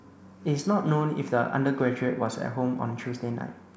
it's not known if the undergraduate was at home on Tuesday night